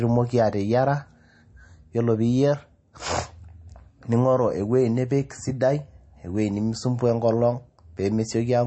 piitumoki ateyiara yiolo piiyierr ning'oru ewuei nipik sidai ewuei nimikisumbua enkolong peemesioki